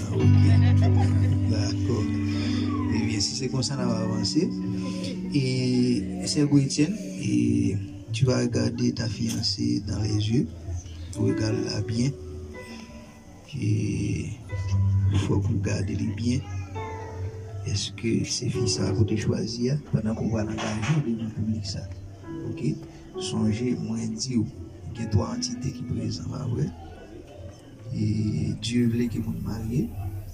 ok. D'akor. E, eh bien, si se konsan av avansi. E, se gwe etyen. E, tu va gade ta fianse dan re zyur. Regal la bien. E, ou fwa pou gade li bien. Eske se fi sa akote chwazi ya pandan pou wana gaje ou bè mwen publik sa. Ok. E, sonje mwen di ou gen dwa antite ki brezama avre. E diyo vle ki moun marye